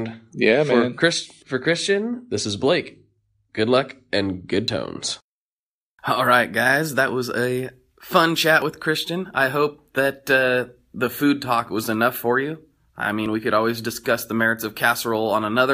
yeah, for man. Chris, for Christian, this is Blake. Good luck and good tones. All right, guys, that was a fun chat with Christian. I hope that uh, the food talk was enough for you. I mean, we could always discuss the merits of casserole on another